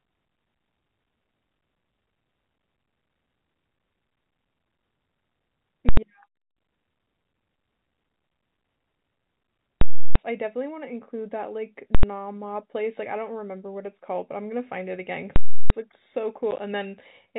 Yeah. I definitely want to include that like Nama place. Like I don't remember what it's called, but I'm gonna find it again because looked so cool. And then